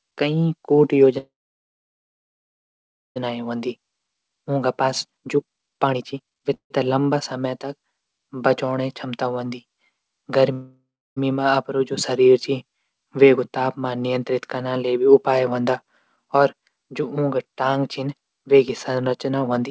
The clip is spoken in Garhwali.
कई कोटी योजनाएं हूंदा। ऊंका पास जू पाणी च वे थै लंबो समय तक बचाणा क्षमता हूंदा। गर्मी मा जू अपडू शरीर च वेकू तापमान नियंत्रित कनो तै भी उपाय हूंदा। और जू ऊंका टांग छन। वेकी सरंचना हूंदी।